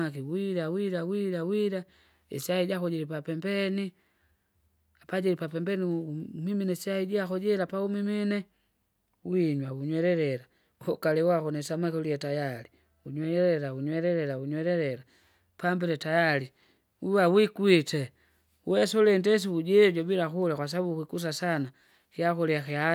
gwirya gwirya gwirya gwirya, isyai jako jilipapembeni, apa jiripapembeni umu- uminine syai jako jira paumimine, uinywa wunywelelila, ko- kaliwako nisamaki urya tayari unywelelila unywelelila unywelelila, upambile tayari, uwa wikwite, wesu ulinde isiku jijo bila kula kwasababu ukikusa sana, kyakurya